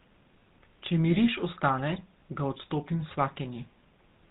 Če mi riž ostane, ga odstopim svakinji.